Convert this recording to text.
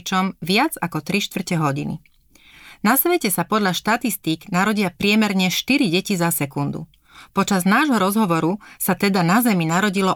všeličom viac ako 3 štvrte hodiny. Na svete sa podľa štatistík narodia priemerne 4 deti za sekundu. Počas nášho rozhovoru sa teda na Zemi narodilo